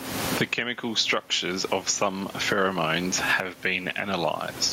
The chemical structures of some pheromones have been analysed.